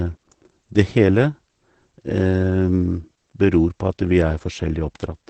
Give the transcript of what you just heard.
det hele beror på at vi er forskjellig oppdratt.